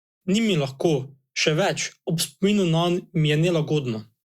Ni mi lahko, še več, ob spominu nanj mi je nelagodno.